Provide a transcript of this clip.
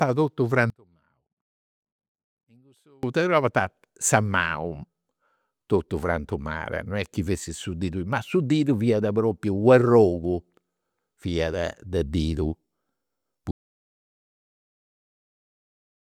totu frantumau, in cussu tesinanta portau sa manu totu frantumat non est chi fessit su didu sceti. Ma su didu fiat propriu u' arrogu, fiat, de didu, poita